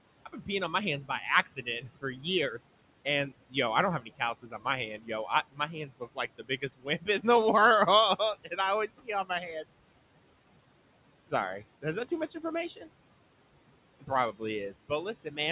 I've been peeing on my hands by accident for years, and yo, I don't have any calluses on my hand. Yo, I, my hands look like the biggest wimp in the world, and I always pee on my hands. Sorry, is that too much information? Probably is. But listen, man,